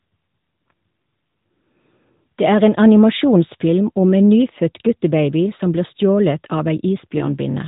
Det er en animasjonsfilm om en nyfødt guttebaby som blir stjålet av ei isbjørnbinne.